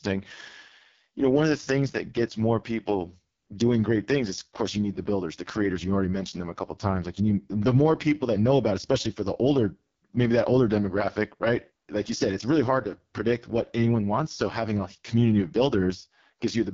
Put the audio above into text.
interesting. You know, one of the things that gets more people doing great things is of course you need the builders the creators you already mentioned them a couple times like you need the more people that know about especially for the older maybe that older demographic right like you said, it's really hard to predict what anyone wants. So having a community of builders gives you the